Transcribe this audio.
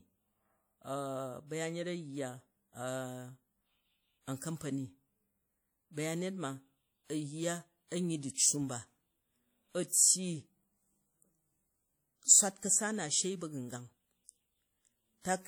ba̱ya nyet a̱ yya ah an kampanyt ba̱yanyet ma a̱yya anyyi a̱ccu mba. A̱ tyyi swat ka̱sa na u̱ shei ba̱gu̱gan. Ta